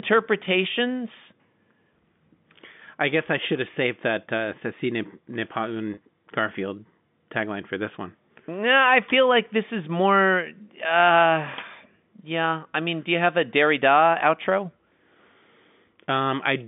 interpretations? I guess I should have saved that uh, "Ceci Garfield" tagline for this one. No, I feel like this is more. Uh, yeah, I mean, do you have a Derrida outro? Um, I